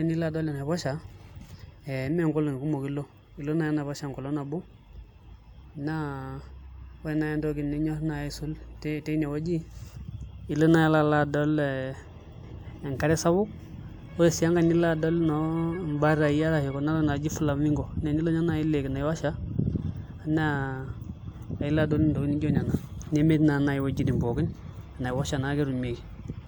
tenilo adol enaiposha ee meenkolongi kumok ilo ilo nai enaibosha enkolong nabo naa ore nai entoki ninyor nai aisul te tineweji ilo nai adol ee enkare sapuk ore sii enkae nilo adol noo imbatai arashu tunatokitin naaji flamingo nee enilo nai lake naivasha naa ailo adol intokitin nijo nena nemetii naa nai uwejitin pookin enaiposha naake etumieki.